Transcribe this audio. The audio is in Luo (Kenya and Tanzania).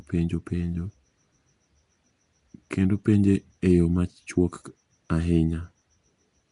penjo penjo kendo penjo e yo machuok ahinya.